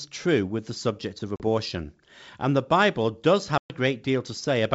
true with the subject of abortion. And the Bible does have great deal to say